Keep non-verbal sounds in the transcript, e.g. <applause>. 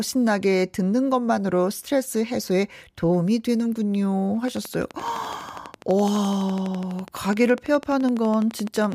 신나게 듣는 것만으로 스트레스 해소에 도움이 되는군요. 하셨어요. <gasps> 와, 가게를 폐업하는 건 진짜,